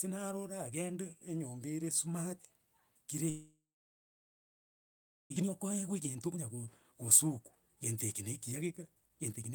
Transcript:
naro oragende, enyomba ere smart kera rakini okoewa egento okonyago gosoku, gento eke na ekiya gekare, egento eke na